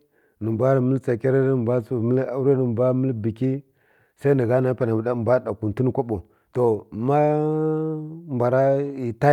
ni mbw rə məl tsa kərərə ni mbw məl bəki sai ni gha na ni panə mbw ɗa kwunti ni kaɓo to ma mbw ra iy tayi